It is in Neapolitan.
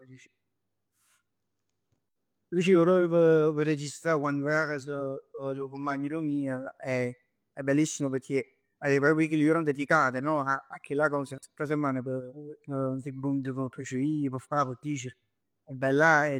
dicimm. Dicev proprio p' registrà quann vag 'a cas d' 'o compagn d' 'o mij è, è bellissimo pecchè è proprio una 'e chelli jurnat dedicate no? A chella cos, p' fa, p' dicere e vai là e è